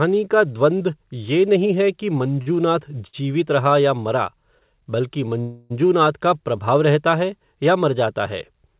कहानी का द्वन्द ये नहीं है कि मंजूनाथ जीवित रहा या मरा, बल्कि मंजूनाथ का प्रभाव रहता है या मर जाता है,